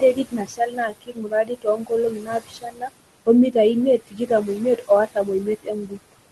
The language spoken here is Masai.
nterit nashal naa kingurari too nkolong'i naapishana too mitai imiet, tikitam oimit, artam oimiet egut .